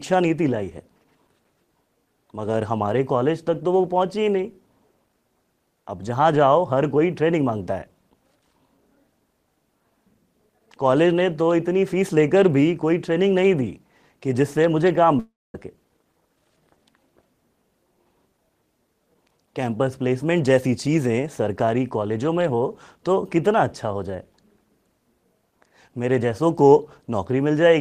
नीति लाई है मगर हमारे कॉलेज तक तो वो पहुंची ही नहीं अब जहां जाओ हर कोई ट्रेनिंग मांगता है कॉलेज ने तो इतनी फीस लेकर भी कोई ट्रेनिंग नहीं दी कि जिससे मुझे काम सके कैंपस प्लेसमेंट जैसी चीज़ें सरकारी कॉलेजों में हो तो कितना अच्छा हो जाए मेरे जैसों को नौकरी मिल जाएगी